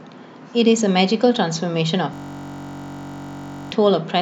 IT is A magical transformation of told A press